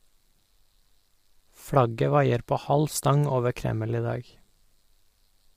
Flagget vaier på halv stang over Kreml i dag.